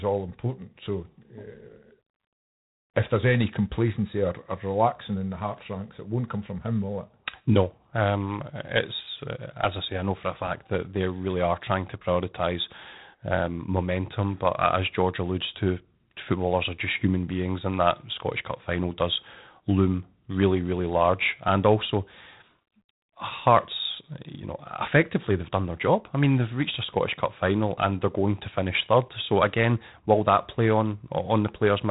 all important. So, uh, if there's any complacency or, or, relaxing in the Hearts ranks, it won't come from him, will it? No, um, it's uh, as I say. I know for a fact that they really are trying to prioritise um, momentum. But as George alludes to, footballers are just human beings, and that Scottish Cup final does loom really, really large. And also, Hearts, you know, effectively they've done their job. I mean, they've reached a Scottish Cup final and they're going to finish third. So again, will that play on on the players'